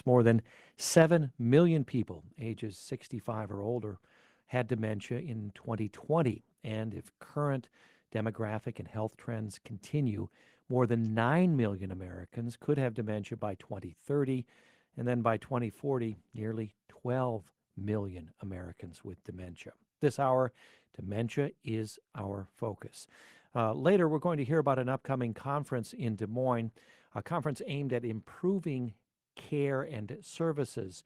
more than 7 million people ages 65 or older had dementia in 2020. And if current demographic and health trends continue, more than 9 million Americans could have dementia by 2030. And then by 2040, nearly 12 million Americans with dementia. This hour, dementia is our focus. Uh, later, we're going to hear about an upcoming conference in Des Moines, a conference aimed at improving care and services